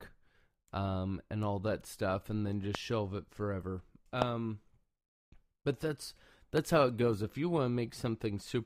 um, and all that stuff, and then just shelve it forever. Um, but that's that's how it goes. If you want to make something super